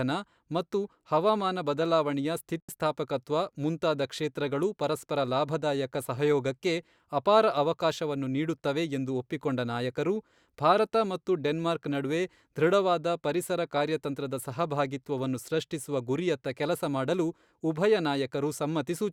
ಮತ್ತು ಹವಾಮಾನ ಬದಲಾವಣೆಯ ಸ್ಥಿತಿಸ್ಥಾಪಕತ್ವ ಮುಂತಾದ ಕ್ಷೇತ್ರಗಳು ಪರಸ್ಪರ ಲಾಭದಾಯಕ ಸಹಯೋಗಕ್ಕೆ ಅಪಾರ ಅವಕಾಶವನ್ನು ನೀಡುತ್ತವೆ ಎಂದು ಒಪ್ಪಿಕೊಂಡ ನಾಯಕರು, ಭಾರತ ಮತ್ತು ಡೆನ್ಮಾರ್ಕ್ ನಡುವೆ ದೃಢವಾದ ಪರಿಸರ ಕಾರ್ಯತಂತ್ರದ ಸಹಭಾಗಿತ್ವವನ್ನು ಸೃಷ್ಟಿಸುವ ಗುರಿಯತ್ತ ಕೆಲಸ ಮಾಡಲು ಉಭಯ ನಾಯಕರು ಸಮ್ಮತಿ